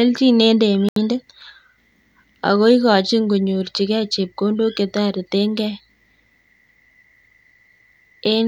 kelchin eng temindet ako ikochin konyorchikei chepkondok che torotenkei